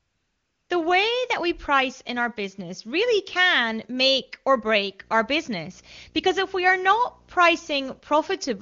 The way that we price in our business really can make or break our business because if we are not pricing profitably,